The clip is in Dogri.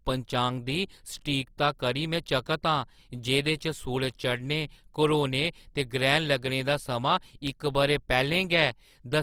पंचांग दी सटीकता करी में चकत आं जेह्दे च सूरज चढ़ने, घरोने ते ग्रैह्‌ण लग्गने दा समां इक बरा पैह्‌लें गै